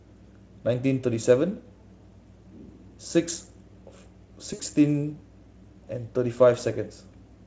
nineteen thirty seven six sixteen and thirty five seconds